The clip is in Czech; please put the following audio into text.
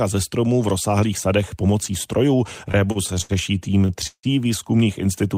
ze stromů v rozsáhlých sadech pomocí strojů? Rebus řeší tým tří výzkumných institucí,